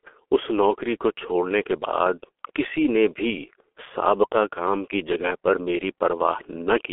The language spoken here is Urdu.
اس نوکری چھوڑنے کے بعد کسی نے بھی سابقہ کام کی جگہ پر میری پرواہ نہ کی